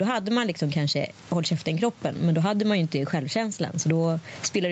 då hade man liksom kanske håll käften kroppen men då hade man ju inte självkänslan så då spelar det